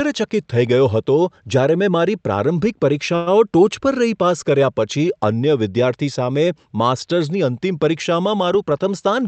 આશ્ચર્યચકિત થઈ ગયો હતો જ્યારે મેં મારી પ્રારંભિક પરીક્ષાઓ ટોચ પર રહી પાસ કર્યા પછી અન્ય વિદ્યાર્થી સામે માસ્ટર્સની અંતિમ પરીક્ષામાં મારું પ્રથમ સ્થાન